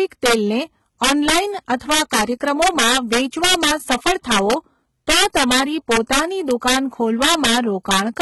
તેલને ઓનલાઇન અથવા કાર્યક્રમોમાં વેચવામાં સફળ થાઓ, તો તમારી પોતાની દુકાન ખોલવામાં રોકાણ